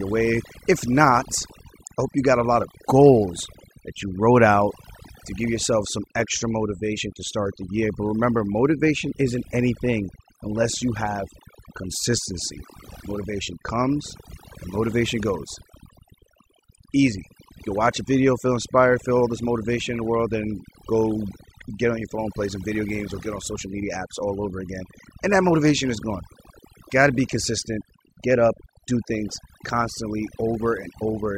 your way if not i hope you got a lot of goals that you wrote out to give yourself some extra motivation to start the year but remember motivation isn't anything unless you have consistency motivation comes and motivation goes easy you can watch a video feel inspired feel all this motivation in the world and go get on your phone, play some video games, or get on social media apps all over again. And that motivation is gone. Got to be consistent, get up, do things constantly over and over